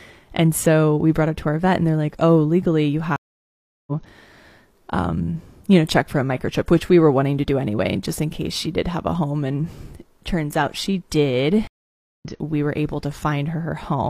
And so we brought her to our vet, and they're like, "Oh, legally, you have um, you know, check for a microchip," which we were wanting to do anyway, just in case she did have a home. And turns out she did, we were able to find her her home.